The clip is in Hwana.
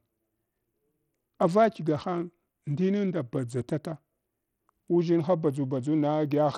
avakiga hang ndininda badʒa tata uʒshinha badʒu badʒundna giya